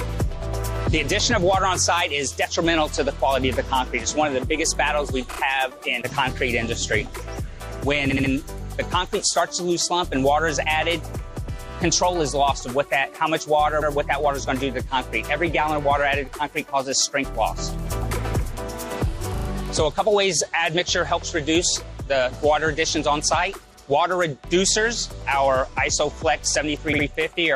The addition of water on site is detrimental to the quality of the concrete. It's one of the biggest battles we have in the concrete industry. When the concrete starts to lose slump and water is added. Control is lost of what that, how much water, what that water is going to do to the concrete. Every gallon of water added to concrete causes strength loss. So a couple ways admixture helps reduce the water additions on site water reducers, our IsoFlex 7350